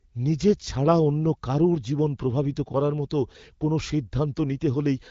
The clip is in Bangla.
নিজের ছাড়া অন্য কারুর জীবন প্রভাবিত করার মতো কোনও সিদ্ধান্ত নিতে হলেই